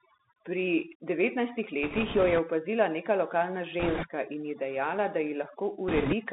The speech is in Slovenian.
Pri devetnajstih letih jo je opazila neka lokalna ženska in ji dejala, da ji lahko uredi